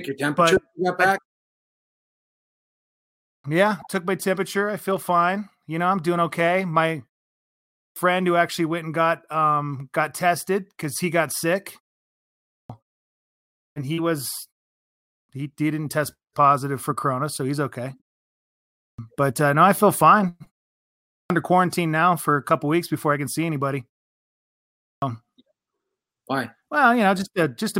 take your temperature but, back. yeah. Took my temperature. I feel fine. You know, I'm doing okay. My friend who actually went and got um, got tested because he got sick. and he was, he, he didn't test positive for corona, so he's okay. but uh, no, I feel fine. under quarantine now for a couple weeks before I can see anybody. So why? Well, you know, just to, just to